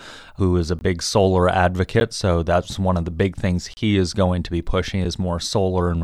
who is a big solar advocate. So that's one of the big things he is going to be pushing is more solar and